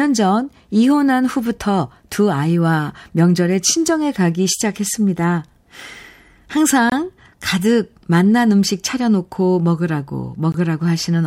년 전 이혼한 후부터 두 아이와 명절에 친정에 가기 시작했습니다. 항상 가득 맛난 음식 차려놓고 먹으라고 먹으라고 하시는